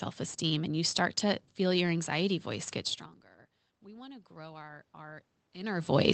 self esteem and you start to feel your anxiety voice get stronger. We want to grow our, our inner voice